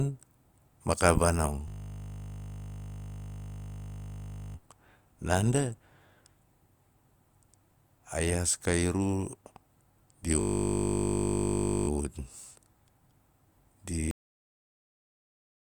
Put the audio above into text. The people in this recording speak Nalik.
ma ka vaanong ndande, a yaas ka iru di wul di